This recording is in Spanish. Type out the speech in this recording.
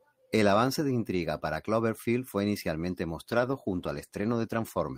El avance de intriga para "Cloverfield" fue inicialmente mostrado junto al estreno de "Transformers".